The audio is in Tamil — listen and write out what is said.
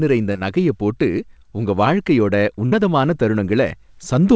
மின்னுற இந்த நகைய போட்டு உங்க வாழ்க்கையோட உன்னதமான தருணங்கள